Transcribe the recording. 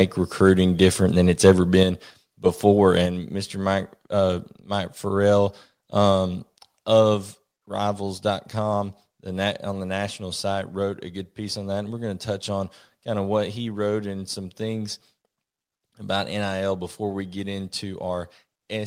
make recruiting different than it's ever been before. And Mr. Mike uh, Mike Farrell um, of rivals.com the nat- on the national site wrote a good piece on that. And we're going to touch on kind of what he wrote and some things about NIL before we get into our